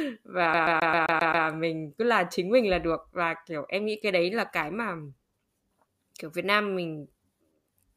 và mình cứ là chính mình là được và kiểu em nghĩ cái đấy là cái mà kiểu Việt Nam mình